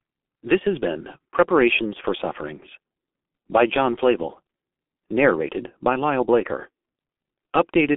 This has been Preparations for Sufferings by John Flavel, narrated by Lyle Blaker. Updated